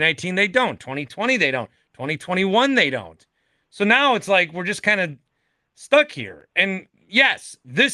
2019, they don't. 2020, they don't. 2021, they don't. So now it's like we're just kind of stuck here. And yes, this